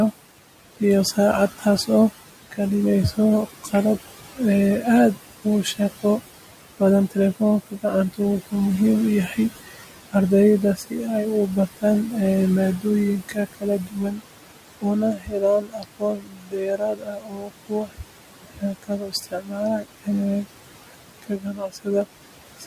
iyo saacad taasoo ka dhigeysa qalab aad u shaqo badan telefoonka gacanta wuxuu muhiim u yahay ardayda si ay u baaraan maadooyinka kala duwan una helaan aqoon dheeraad ah waxaa kaloo isticmaala ganacsatada si